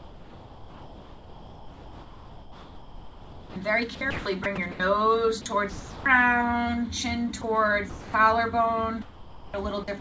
And very carefully bring your nose towards the ground, chin towards collarbone, a little different